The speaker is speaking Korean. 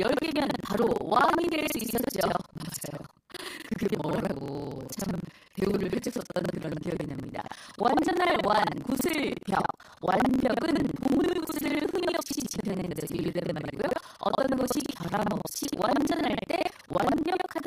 10개면 바로 왕이 될 수 있었죠. 맞아요. 그게 뭐라고 참 대우를 해줬었던 그런 기억이 납니다. 완전할 완, 구슬 벽. 완벽은 보물구슬을 흠이 없이 지켜낸 데서 유래된 말이고요. 어떤 것이 결함 없이 완전할 때 완벽하다는